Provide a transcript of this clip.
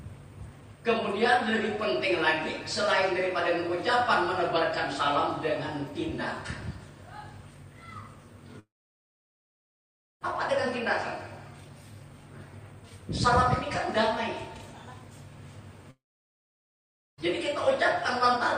Kemudian lebih penting lagi selain daripada ucapan menebarkan salam dengan tindakan, apa dengan tindakan? Salam ini kan damai. Jadi kita ucapkan lantarkan